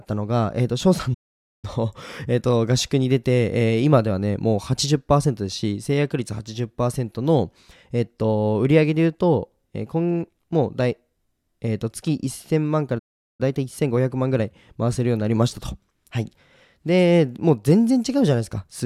ったのが、えっ、ー、と、翔さんの えっと、合宿に出て、えー、今ではね、もう80%ですし、制約率80%の、えっ、ー、と、売上で言うと、えー、今、もうえっ、と、月1000万から大体1500万ぐらい回せるようになりましたと。はい。で、もう全然違うじゃないですか、数